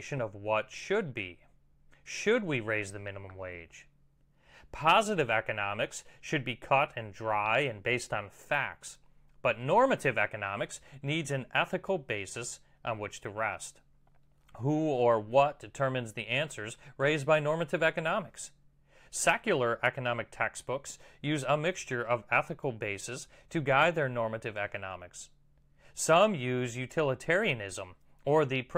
of what should be. Should we raise the minimum wage? Positive economics should be cut and dry and based on facts, but normative economics needs an ethical basis on which to rest. Who or what determines the answers raised by normative economics? Secular economic textbooks use a mixture of ethical bases to guide their normative economics. Some use utilitarianism, or the